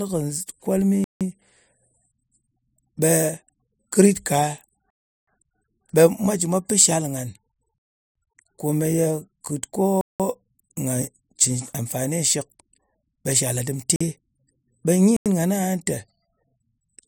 lɨ kɨ nzɨ kolmi ɓe kɨ rit ka ɓe mwa jɨ mwa pɨ shal ngan komeye kɨt ko nga cɨn amfani shɨk, ɓe shal ɗa dɨm te. Ɓe nyin ngan aha tē,